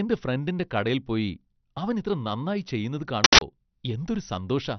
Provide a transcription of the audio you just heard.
എന്റെ ഫ്രണ്ടിന്റെ കടയിൽ പോയി അവൻ ഇത്ര നന്നായി ചെയ്യുന്നത് കാണുമ്പോ എന്തൊരു സന്തോഷാ .